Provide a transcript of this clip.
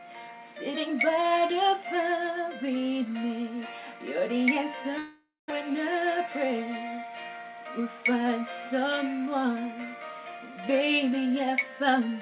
Sitting by the fire with me, you're the answer when I pray. We'll find someone, baby. I found